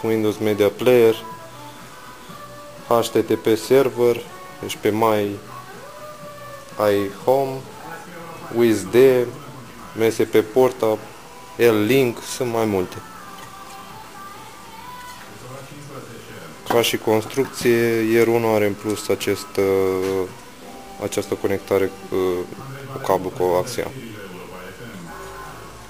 Windows Media Player, HTTP Server, deci pe mai ai Home, WSD, MSP Porta, L-Link, sunt mai multe. Ca și construcție, ier unul are în plus acest, uh, această conectare uh, cu cablu cu axia.